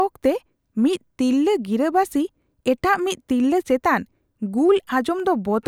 ᱚᱠᱛᱮ ᱢᱤᱫ ᱛᱤᱨᱞᱟᱹ ᱜᱤᱨᱟᱹᱵᱟᱹᱥᱤ ᱮᱴᱟᱜ ᱢᱤᱫ ᱛᱤᱨᱞᱟᱹ ᱪᱮᱛᱟᱱ ᱜᱩᱞ ᱟᱸᱡᱚᱢ ᱫᱚ